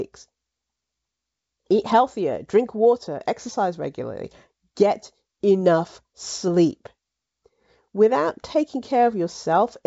weeks. Eat healthier, drink water, exercise regularly, get enough sleep. Without taking care of yourself